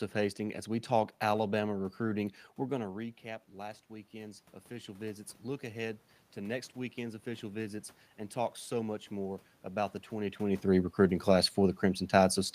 Hastings as we talk Alabama recruiting. We're going to recap last weekend's official visits, look ahead to next weekend's official visits, and talk so much more about the 2023 recruiting class for the Crimson Tide. So stay